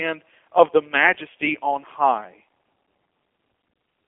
hand of the majesty on high.